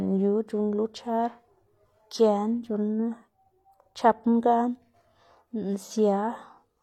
lëꞌná yu c̲h̲unn luchar këná c̲h̲unn- ná xchepná gan, lëꞌná sia